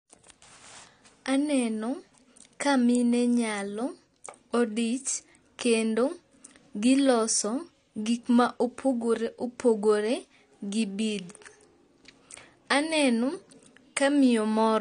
Aneno ka mine nyalo, odich kendo giloso gik ma opogore opogore gi beads. Aneno ka miyo moro